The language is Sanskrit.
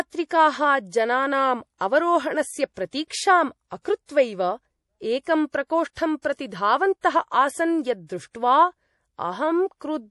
जनानाम् अवरोहणस्य प्रतीक्षां अकृत्वैव एकं प्रकोष्ठं प्रति धावन्तः आसन् यद् दृष्ट्वा अहं क्रुद्धः